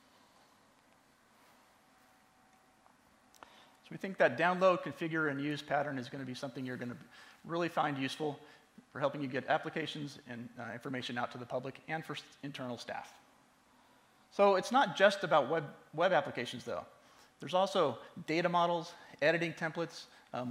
So we think that download, configure, and use pattern is going to be something you're going to really find useful for helping you get applications and uh, information out to the public and for internal staff. So it's not just about web, web applications, though. There's also data models, editing templates, uh,